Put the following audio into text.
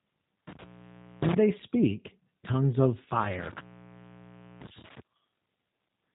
they speak, tongues of fire